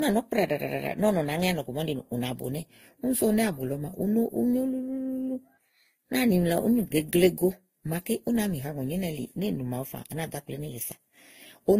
nà nɔ̀ pràɖà ɖàɖà nɔ́ɔ̀ nɔ nàá ŋe ánɔ̀ ku màa úni ɖi ni ù na bòoné úni sú oné àbù lɔ màa ù nyo ulu ulu ulu náàni lɔ úní gèegle so màaké ú màa mì ha ùŋònyo ínɛ̀ lèe nèénù màawu fàà à nàáa dò ákple nélèe sà